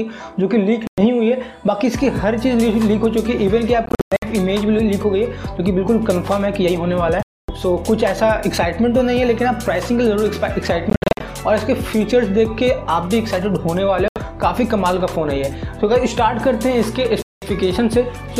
जो कि लीक नहीं हुई है बाकी इसकी हर चीज़ लीक हो चुकी है इवन कि आपको लाइव इमेज भी लीक हो गई है जो कि बिल्कुल कन्फर्म है कि यही होने वाला सो so, कुछ ऐसा एक्साइटमेंट तो नहीं है लेकिन आप प्राइसिंग की ज़रूर एक्साइटमेंट है और इसके फीचर्स देख के आप भी एक्साइटेड होने वाले हो काफ़ी कमाल का फ़ोन है रही है तो अगर स्टार्ट करते हैं इसके स्पेसिफिकेशन से तो